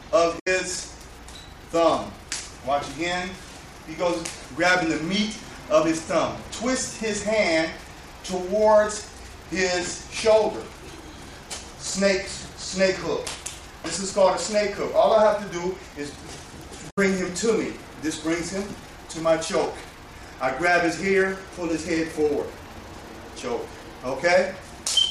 of his thumb. Watch again. He goes grabbing the meat of his thumb. Twist his hand towards his shoulder. Snake, snake hook. This is called a snake hook. All I have to do is bring him to me. This brings him to my choke. I grab his hair, pull his head forward. Choke. Okay?